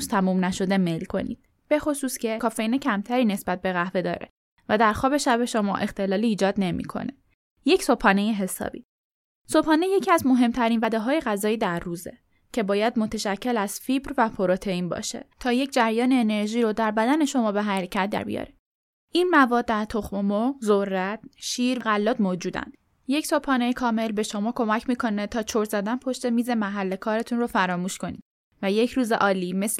تموم نشده میل کنید. به خصوص که کافئین کمتری نسبت به قهوه داره و در خواب شب شما اختلالی ایجاد نمیکنه. یک صبحانه حسابی. صبحانه یکی از مهمترین وعده های غذایی در روزه که باید متشکل از فیبر و پروتئین باشه تا یک جریان انرژی رو در بدن شما به حرکت بیاره. این مواد در تخم ذرت، شیر غلات موجودند یک صبحانه کامل به شما کمک میکنه تا چور زدن پشت میز محل کارتون رو فراموش کنید و یک روز عالی مثل